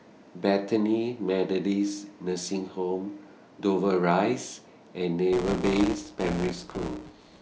Bethany Methodist Nursing Home Dover Rise and Naval Base Primary School